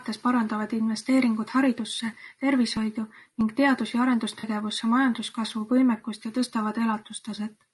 vaates parandavad investeeringud haridusse, tervishoidu ning teadus- ja arendustegevusse majanduskasvu võimekust ja tõstavad elatustaset.